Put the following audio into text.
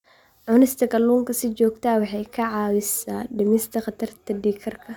Cunista kalluunka si joogto ah waxay caawisaa dhimista khatarta dhiig karka.